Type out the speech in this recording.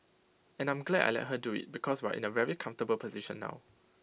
and I'm glad I let her do IT because we're in A very comfortable position now